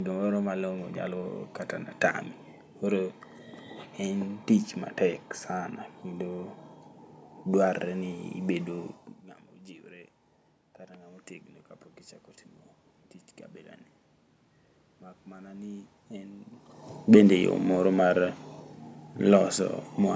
gimoro malong'o nyalo kata na tami. Koro en tich matek sana, kendo dwar re ni ibedo ng'amo jiwre kata ng'amo tegno kapok ichako timo tich kabila ni. Mak mana ni en bende yo moro mar loso